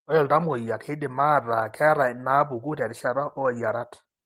Ore iltamuoyia keidim aataa keeta inaapuku terishata oiarat.